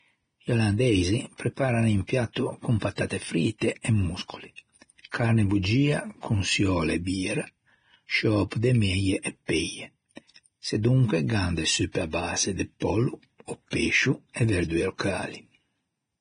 I olandeisi preparan un piatto co-e patatte frite e moscoli, carne boggio con çioule e bîra, sciöpo de meie e peie. Sedonque gh'an de suppe a base de pollo e pescio e verdue locali